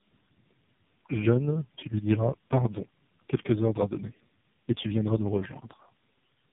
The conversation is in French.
Jeune ! tu lui diras : "Pardon, quelques ordres à donner…" et tu viendras nous rejoindre.